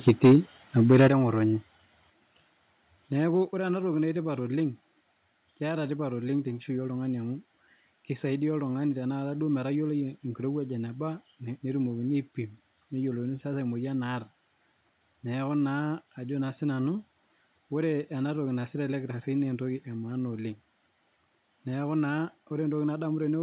kiti naboitare engotonye, niaku ore ena toki na keeta tipat oleng tiatua enkishui oltungani, amu kisaidia oltungani tenaata duo amu kisaidia oltungani metayiolouni enkirowuaj enaba, netumokini aipim, neyiolouni sasa emoyian naata, niaku naa kajo na sinanu ore entoki nasita ele kitari na entoki emaana oleng, niaku ore entoki nadamu tene